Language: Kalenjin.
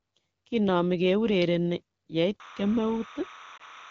"Kinomi ke urereni yeit kemeut iih?